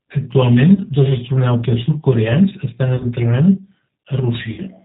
Actualment, dos astronautes sud-coreans estan entrenant a Rússia.